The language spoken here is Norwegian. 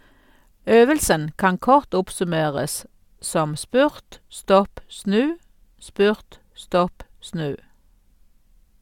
Øvelsen kan kort oppsummeres som "spurt, stopp, snu; spurt, stopp, snu".